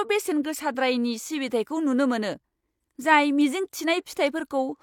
बेसेन गोसाद्रायनि सिबिथाइखौ नुनो मोनो, जाय मिजिं थिनाय फिथाइफोरखौ